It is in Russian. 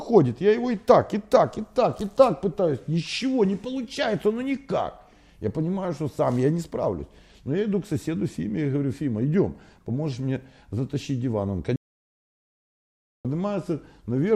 заходит. Я его и так, и так, и так, и так пытаюсь. Ничего не получается, ну никак. Я понимаю, что сам я не справлюсь. Но я иду к соседу Фиме и говорю, Фима, идем, поможешь мне затащить диван. Он, конечно, поднимается наверх,